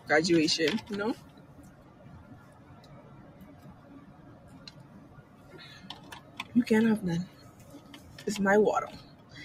graduation, you know. You can't have none. It's my water.